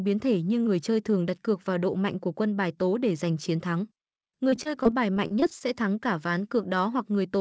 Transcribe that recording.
biến thể nhưng người chơi thường đặt cược vào độ mạnh của quân bài tố để giành chiến thắng. Người chơi có bài mạnh nhất sẽ thắng cả ván cược đó hoặc người tố